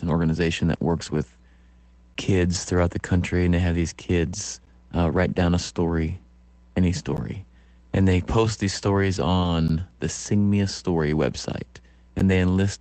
an organization that works with kids throughout the country, and they have these kids uh, write down a story, any story. And they post these stories on the Sing Me a Story website. And they enlist